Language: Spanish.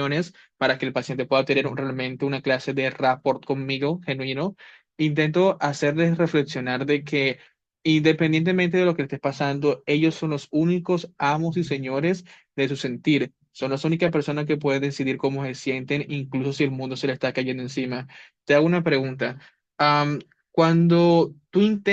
para que el paciente pueda tener un- realmente una clase de rapport conmigo genuino. Intento hacerles reflexionar de que independientemente de lo que estés pasando, ellos son los únicos amos y señores de su sentir. Son las únicas personas que pueden decidir cómo se sienten, incluso si el mundo se le está cayendo encima. Te hago una pregunta. Cuando tú intentas